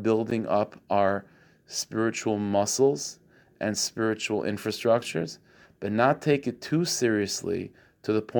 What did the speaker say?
building up our spiritual muscles and spiritual infrastructures, but not take it too seriously to the